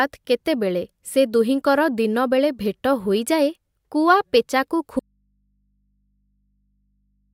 କେତେବେଳେ ସେ ଦୁହିଁଙ୍କର ଦିନବେଳେ ଭେଟ ହୋଇଯାଏ, କୁଆ ପେଚାକୁ